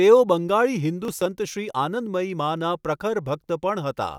તેઓ બંગાળી હિંદુ સંત શ્રી આનંદમયી માના ''પ્રખર ભક્ત'' પણ હતા.